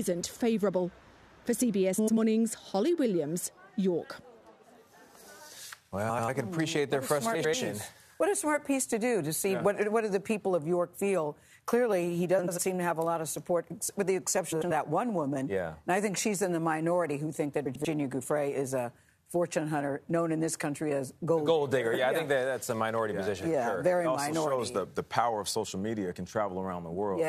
isn't favourable. For CBS Mornings, Holly Williams, York. Well, I can appreciate their frustration. What a smart piece to do to see yeah. what, what do the people of York feel. Clearly, he doesn't seem to have a lot of support, with the exception of that one woman. Yeah. And I think she's in the minority who think that Virginia Giuffre is a fortune hunter, known in this country as gold. Gold digger. Yeah, I think that, that's a minority yeah. position. Yeah, sure. very it also minority. shows the, the power of social media can travel around the world.